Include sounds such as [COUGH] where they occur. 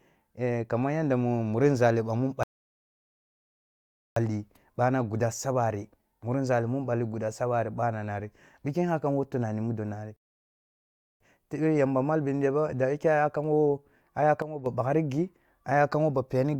e kanan yadda e muri nzali bamu nballi, bana guda sabari bana nari, bikyank yakam wo tunani mudonari, tebe yamba mal bini [UNINTELLIGIBLE] dayi ke aya-aya kam wo ba bakhri gi aya wo ba peni